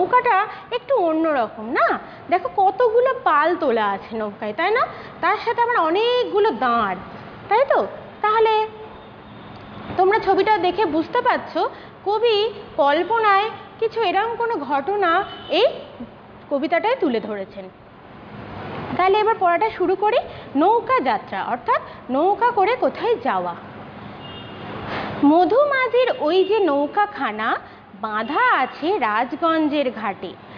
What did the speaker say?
নৌকাটা একটু অন্য রকম না দেখো কতগুলো পাল তোলা আছে নৌকায় তাই না তার সাথে আমার অনেকগুলো দাঁড় তাই তো তাহলে তোমরা ছবিটা দেখে বুঝতে পারছো কবি কল্পনায় কিছু এরকম কোনো ঘটনা এই কবিতাটায় তুলে ধরেছেন তাহলে এবার পড়াটা শুরু করি নৌকা যাত্রা অর্থাৎ নৌকা করে কোথায় যাওয়া মধুমাঝির ওই যে নৌকাখানা বাঁধা আছে রাজগঞ্জের ঘাটে